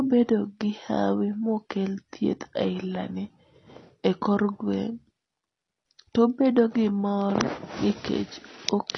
kobedo gi hawi moker thieth hainani e kor gweng' to obedo gi mor nikech